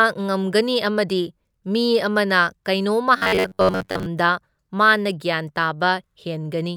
ꯉꯝꯒꯅꯤ ꯑꯃꯗꯤ ꯃꯤ ꯑꯃꯅ ꯀꯩꯅꯣꯝꯃ ꯍꯥꯏꯔꯛꯄ ꯃꯇꯝꯗ ꯃꯥꯅ ꯒ꯭ꯌꯥꯟ ꯇꯥꯕ ꯍꯦꯟꯒꯅꯤ꯫